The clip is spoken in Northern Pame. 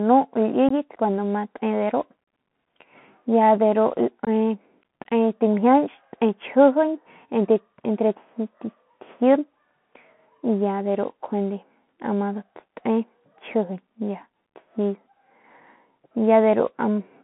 liyet kuandu ma te de ru ya de ru te tamjiach te chjijiñ entre tajin y ya de ru kuande amadat te chjijiñ ya tji y ya